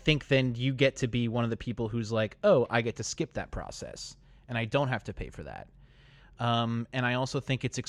think then you get to be one of the people who's like, oh, I get to skip that process and I don't have to pay for that. Um, and I also think it's